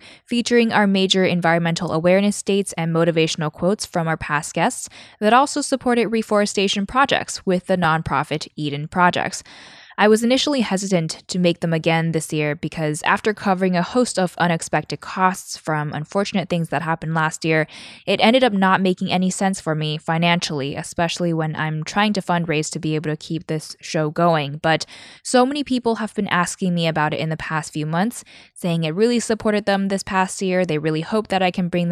featuring our major environmental awareness dates and motivational quotes from our past guests that also supported reforestation projects with the nonprofit Eden Projects. I was initially hesitant to make them again this year because after covering a host of unexpected costs from unfortunate things that happened last year, it ended up not making any sense for me financially, especially when I'm trying to fundraise to be able to keep this show going. But so many people have been asking me about it in the past few months, saying it really supported them this past year. They really hope that I can bring